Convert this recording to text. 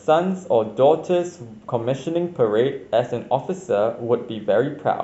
sons or daughter's commissioning parade as an officer would be very proud